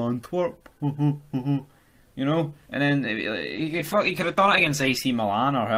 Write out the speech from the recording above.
Antwerp. you know. And then he eh, could he could have done it against AC Milan or